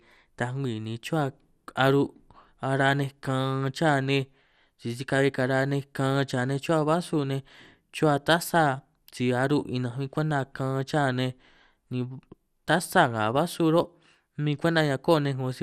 taaj ngwii ni chuhua aru' ara nej kan chá nej sisi si ka'hue kara nej kan cha nej chuhua basu nej, chuhua tasa si aru' ninanj huin kwenta kan cha nej ni tasa nga basu ro', min kwenta ñan koo nej 'ngo si